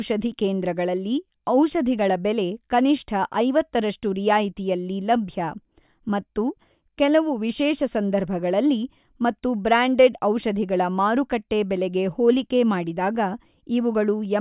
ಕೇಂದ್ರಗಳಲ್ಲಿ ಔಷಧಿಗಳ ಬೆಲೆ ಕನಿಷ್ಠ ಐವತ್ತರಷ್ಟು ರಿಯಾಯಿತಿಯಲ್ಲಿ ಲಭ್ಯ ಮತ್ತು ಕೆಲವು ವಿಶೇಷ ಸಂದರ್ಭಗಳಲ್ಲಿ ಮತ್ತು ಬ್ರಾಂಡೆಡ್ ಔಷಧಿಗಳ ಮಾರುಕಟ್ಟೆ ಬೆಲೆಗೆ ಹೋಲಿಕೆ ಮಾಡಿದಾಗ ಇವುಗಳು